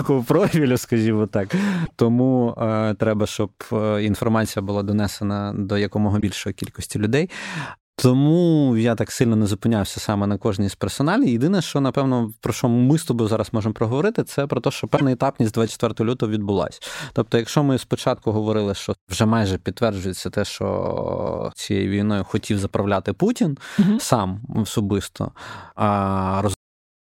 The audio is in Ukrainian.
профілю, скажімо так. Тому е, треба, щоб е, інформація була донесена до якомога більшої кількості людей. Тому я так сильно не зупинявся саме на кожній з персоналі. Єдине, що напевно про що ми з тобою зараз можемо проговорити, це про те, що певна етапність 24 лютого відбулася. Тобто, якщо ми спочатку говорили, що вже майже підтверджується те, що цією війною хотів заправляти Путін mm сам особисто, а розраховував